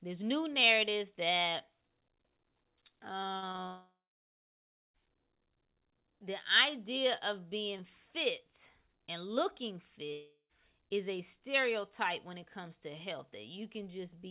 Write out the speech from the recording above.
this new narrative that um the idea of being fit and looking fit is a stereotype when it comes to health that you can just be